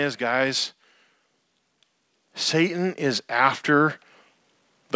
is, guys, Satan is after the